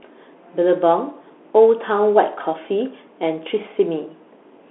Billabong Old Town White Coffee and Tresemme